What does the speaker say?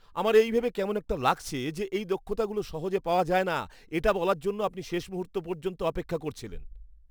আমার এই ভেবে কেমন একটা লাগছে যে এই দক্ষতাগুলো সহজে পাওয়া যায় না এটা বলার জন্য আপনি শেষ মুহূর্ত পর্যন্ত অপেক্ষা করছিলেন।